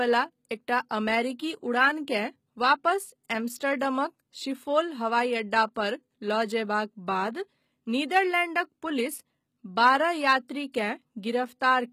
जायवला एकटा अमेरिकी उड़ानकेँ वापस एम्स्टर्डमक शिफोल हवाई अड्डा पर लऽ जयबाक बाद नीदरलैंडक पुलिस बारह यात्रीकेँ गिरफ्तार